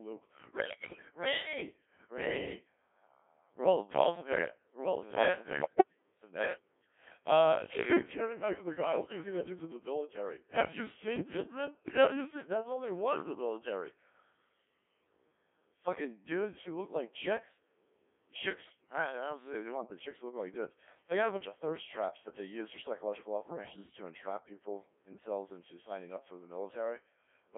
Gloop. Ree! Ree! Ree! Roald Dahl's a bigot. It's a bigot. Uh, to carry back to their car. I don't even think that dude's in the military. Have you seen Vindman? Have you seen? That's all they want in the military. Fucking dudes who look like chicks. Chicks. I don't say they want the chicks who look like dudes. They got a bunch of thirst traps that they use for psychological operations to entrap people, in cells into signing up for the military.